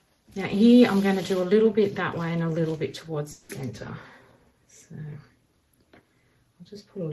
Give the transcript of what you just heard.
now here I'm going to do a little bit that way and a little bit towards center so I'll just put a